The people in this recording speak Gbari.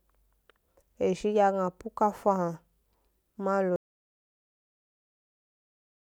ezhi nyɗe a gna pukafa hna, ma lo